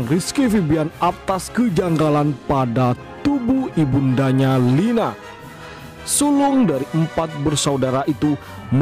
Rizky Febian atas kejanggalan pada tubuh ibundanya Lina sulung dari empat bersaudara itu